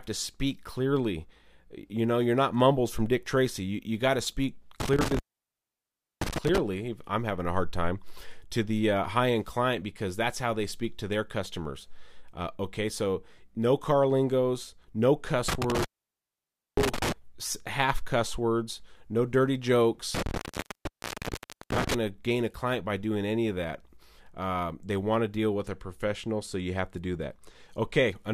to speak clearly. You know, you're not mumbles from Dick Tracy. You, you got to speak clearly. I'm having a hard time to the uh, high-end client because that's how they speak to their customers. Uh, okay, so no car lingos, no cuss half cuss words, no dirty jokes. gonna gain a client by doing any of that. Um, they want to deal with a professional, so you have to do that. Okay,